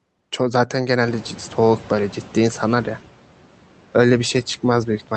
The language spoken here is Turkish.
ço- zaten genelde cid- soğuk böyle ciddi insanlar ya. Öyle bir şey çıkmaz büyük ihtimalle